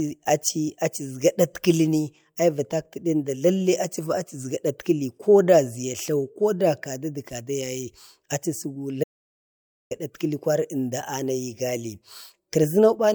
achi əʒga adatkəli ni, achi vatatkəda i əmda lalle achi əʒga a datkəli koda ʒiya tlo, koda kada de kada yaye adatkəli kwari ənda anayi i gali. tərʒəna